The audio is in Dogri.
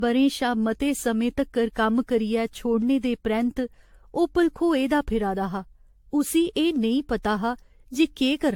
ब'रें शा मते समें तक्कर कम्म करियै छोड़ने दे परैंत्त, ओह् भलखोए दा फिरा दा हा, उस्सी एह् नेईं पता हा जे केह्